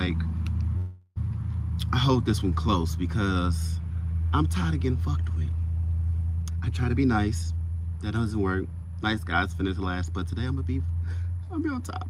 I hold this one close because I'm tired of getting fucked with. I try to be nice. That doesn't work. Nice guys finish last, but today I'm gonna be, I'm gonna be on top.